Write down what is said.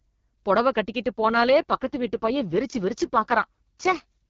பொடவ கட்டிக்கிட்டு போனாலே பக்கத்து வீட்டுப் பையன் வெறிச்சு வெறிச்சு பாக்குறான், ச்சே.